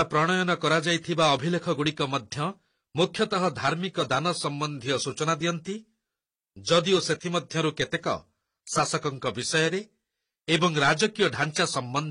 ପ୍ରଣୟନ କରାଯାଇଥିବା ଅଭିଲେଖଗୁଡ଼ିକ ମଧ୍ୟ ମୁଖ୍ୟତଃ ଧାର୍ମିକ ଦାନ ସମ୍ବନ୍ଧୀୟ ସୂଚନା ଦିଅନ୍ତି, ଯଦିଓ ସେଥି ମଧ୍ୟରୁ କେତେକ ଶାସକଙ୍କ ବିଷୟରେ ଏବଂ ରାଜକୀୟ ଢାଞ୍ଚା ସମ୍ବନ୍ଧରେ